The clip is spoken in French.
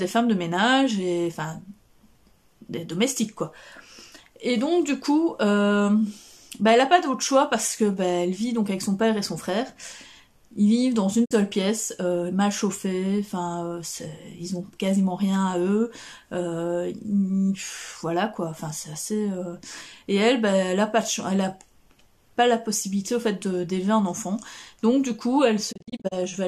des femmes de ménage et enfin des domestiques quoi. Et donc, du coup, euh, bah, elle n'a pas d'autre choix parce que bah, elle vit donc avec son père et son frère. Ils vivent dans une seule pièce, euh, mal chauffée, enfin, euh, ils ont quasiment rien à eux. voilà quoi, enfin, c'est assez. Et elle, bah, elle n'a pas Elle a pas la possibilité au fait d'élever un enfant. Donc du coup, elle se dit, bah, je vais